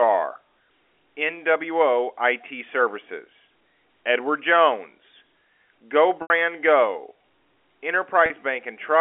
HR, NWO IT Services, Edward Jones, Go Brand Go, Enterprise Bank and